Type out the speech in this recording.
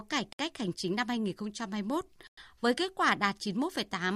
cải cách hành chính năm 2021 với kết quả đạt 91,8%,